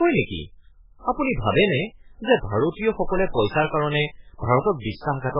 নেকি? আপুনি ভাবেনে যে ভাৰতীয়সকলে পইচাৰ কাৰণে ভাৰতক বিশ্বাসঘাতকতা